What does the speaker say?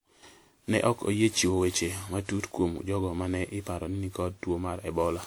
ne ok oyie chiwo weche matut kuom jogo ma ne iparo ni nikod tuo mar Ebola.